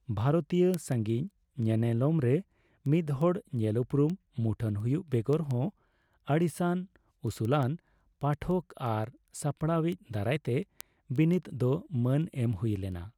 ᱵᱷᱟᱨᱚᱛᱤᱭᱟᱹ ᱥᱟᱸᱜᱤᱧ ᱧᱮᱱᱮᱞᱚᱢ ᱨᱮ ᱢᱤᱫᱦᱚᱲ ᱧᱮᱞᱩᱯᱨᱩᱢ ᱢᱩᱴᱷᱟᱹᱱ ᱦᱩᱭᱩᱜ ᱵᱮᱜᱚᱨ ᱦᱚᱸ, ᱟᱹᱲᱤᱥᱟᱱ ᱩᱥᱩᱞᱟᱱ ᱯᱟᱴᱷᱚᱠ ᱟᱨ ᱥᱟᱯᱲᱟᱣᱤᱡ ᱫᱟᱨᱟᱭᱛᱮ ᱵᱤᱱᱤᱛ ᱫᱚ ᱢᱟᱹᱱ ᱮᱢ ᱦᱩᱭ ᱞᱮᱱᱟ ᱾